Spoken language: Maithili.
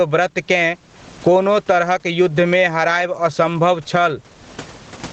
देवव्रतकेँ, कोनो तरहक युद्धमे हरायब असम्भव छल।